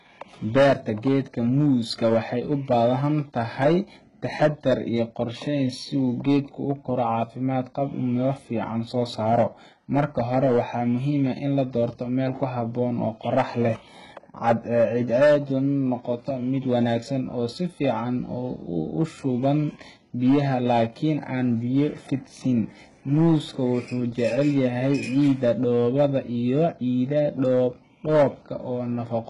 Beerta geedka muuska waxay u baahan tahay taxadar iyo qorsheyn si uu geedku u koro caafimaad qab oo miro fiican soo saaro. Marka hore, waxaa muhiim ah in la doorto meel ku habboon oo qorrax leh, ciiddeeduna noqoto mid wanaagsan oo si fiican u shubanta biyaha, laakiin aan biyo fadhiisin. Muuska wuxuu jecel yahay ciidaha dhoobada iyo ciidaha dhoob-dhoobka ah oo nafaqo